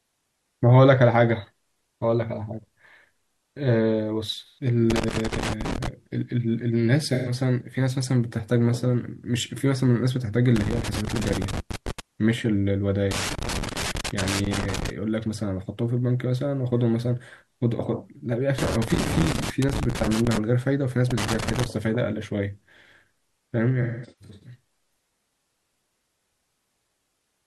ما هقول لك على حاجة هقول لك على حاجة آه بص ال ال ال الناس مثلا في ناس مثلا بتحتاج مثلا مش في مثلا من الناس بتحتاج اللي هي الحسابات الجارية مش ال- الودائع يعني يقول لك مثلا أنا احطهم في البنك مثلا واخدهم مثلا خد اخد لا بيبقى في أو في في في ناس بتعملها من غير فايده وفي ناس بتديها فايده بس فايده اقل شويه فاهم يعني مثلا بتوصل